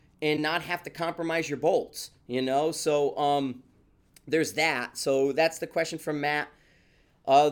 and not have to compromise your bolts, you know? So um, there's that. So that's the question from Matt. Uh,